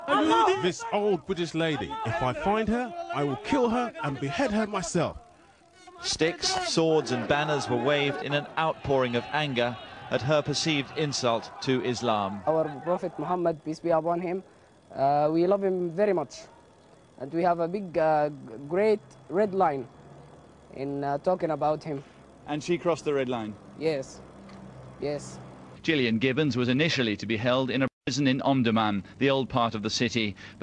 This old British lady, if I find her, I will kill her and behead her myself. Sticks, swords and banners were waved in an outpouring of anger at her perceived insult to Islam. Our Prophet Muhammad, peace be upon him, uh, we love him very much. And we have a big, uh, great red line in uh, talking about him. And she crossed the red line? Yes, yes. Gillian Gibbons was initially to be held in a prison in Omdurman, the old part of the city,